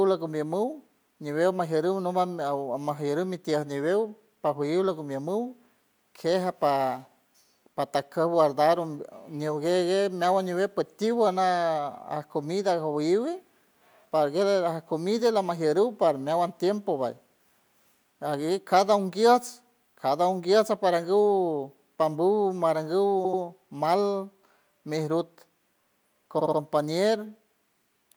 gumelmul ñibel majeru novan owan najerium nitec miriem pajerium locomeamium queja pa pata keguardar ñow guergueur meawuand ñivet petiul ana acomida jowiber paguera la comide manajeriul par meawuanda tiempo cada unguiots cada unguiotsa parangu pambu marangu mal mirut compañera